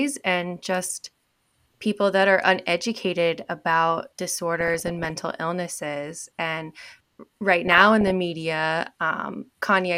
and just people that are uneducated about disorders and mental illnesses. And right now in the media, um, Kanye